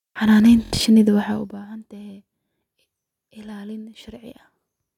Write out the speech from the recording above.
Xannaanada shinnidu waxay u baahan tahay ilaalin sharci.